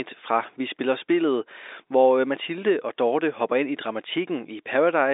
fra Vi spiller spillet, hvor Mathilde og Dorte hopper ind i dramatikken i Paradise,